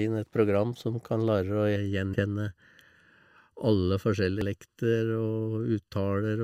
et program, som kan lære å gjenkjenne alle forskjellige dialekter og uttaler